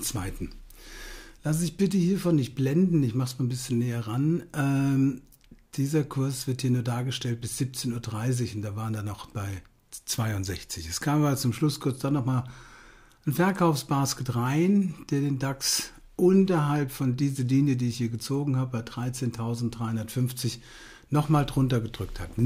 Lass dich bitte hiervon nicht blenden, ich mache es mal ein bisschen näher ran. Ähm, dieser Kurs wird hier nur dargestellt bis 17.30 Uhr und da waren wir noch bei 62. Es kam aber zum Schluss kurz dann nochmal ein Verkaufsbasket rein, der den DAX unterhalb von dieser Linie, die ich hier gezogen habe, bei 13.350 nochmal drunter gedrückt hat.